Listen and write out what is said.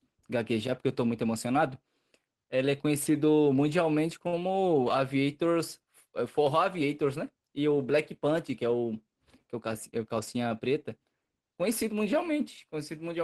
gaguejar porque eu tô muito emocionado. Ele é conhecido mundialmente como Aviators, eh, Forró Aviators, né? E o Black Panther, que é o, que é o calci- é o calcinha preta. Conhecido mundialmente. Conhecido